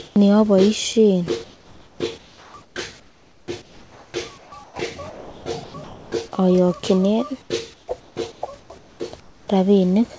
neboisyen ayokyinen , rapinik